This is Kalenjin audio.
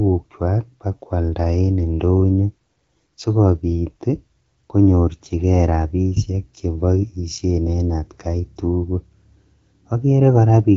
tukukwak ibakwalda en indonyo sikobiit konyorchikee rabishek cheboishen en atkai tukul, okeree kora